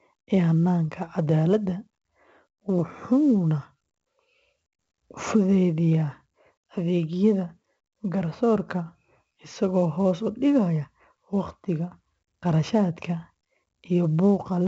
ee hannaanka cadaaladda, wuxuuna fududeeyaa adeegyada garsoorka, isagoo hoos u dhigaya waqtiga, kharashaadka iyo buuqa la